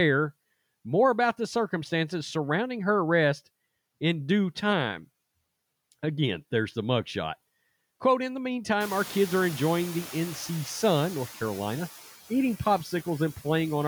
share more about the circumstances surrounding her arrest in due time. Again, there's the mugshot. Quote In the meantime, our kids are enjoying the NC sun, North Carolina, eating popsicles and playing on